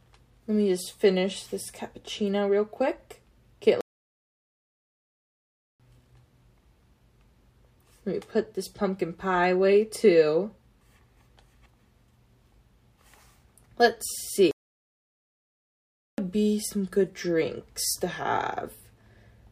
Let me just finish this cappuccino real quick. Can't Let me put this pumpkin pie away too. Let's see. would be some good drinks to have?